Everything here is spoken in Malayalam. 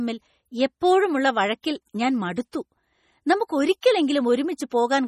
തമ്മിൽ എപ്പോഴും ഉള്ള വഴക്കിൽ ഞാൻ മടുത്തു. നമുക്ക് ഒരിക്കലെങ്കിലും ഒരുമിച്ച് പോകാൻ